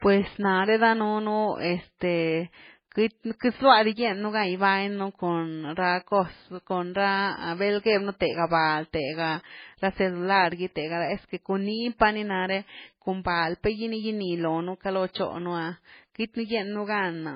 Pues nare danuunu este quei-queity zlua dia gien nú gan givany nú cun ra cos, cun ra vel geby nú thega val, tegha ra celular gy thega ra, esque cun niipa ni na´re, cun val pa gy ni ginii lonu caloo chónu’a queitynú gien nú gan